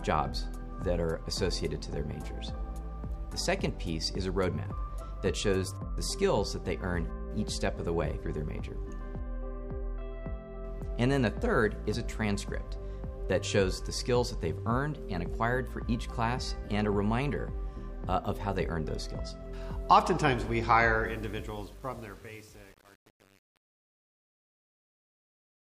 jobs that are associated to their majors. The second piece is a roadmap that shows the skills that they earn each step of the way through their major. And then the third is a transcript that shows the skills that they've earned and acquired for each class and a reminder uh, of how they earned those skills. Oftentimes we hire individuals from their basic articulation of their skills and how they can share how